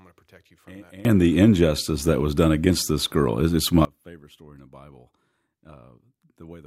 going to protect you from and, that. And the injustice that was done against this girl is it's my favorite story in the Bible. Uh, the way the